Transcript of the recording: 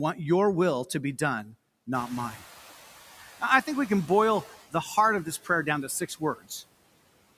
want your will to be done, not mine. Now, I think we can boil the heart of this prayer down to six words